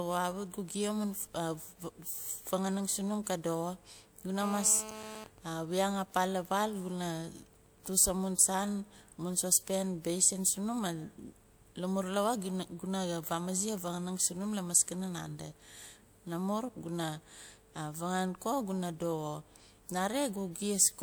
doxo on kawit gu giu amun fa- fa fanganing sunum ka doxo guna mas wiyang apa lavaal gun tus amun saan amun sospan basin sunum maan lamur lawa guna famazi lamaskana nandi lamur guna fangan ko guna doxo. nare gu giz